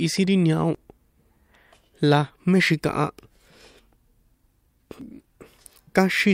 sin ri ñao la mé xi̱kaha káxin